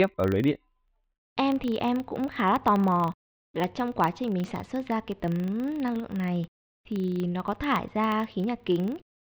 tiếp vào lưới điện. Em thì em cũng khá là tò mò là trong quá trình mình sản xuất ra cái tấm năng lượng này thì nó có thải ra khí nhà kính